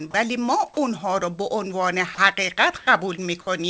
ولی ما اونها رو به عنوان حقیقت قبول میکنیم